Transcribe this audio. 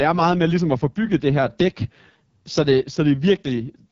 er meget med ligesom at få bygget det her dæk, så det, så det virkelig,